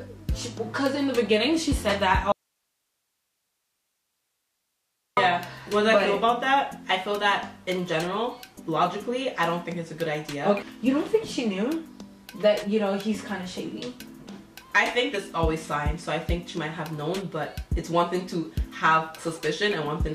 she, because in the beginning she said that Yeah. What did I feel about that? I feel that in general, logically, I don't think it's a good idea. Okay. You don't think she knew that you know he's kind of shady? I think this always signs, so I think she might have known, but it's one thing to have suspicion and one thing